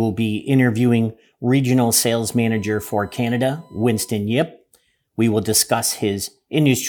will be interviewing Regional Sales Manager for Canada, Winston Yip. We will discuss his industry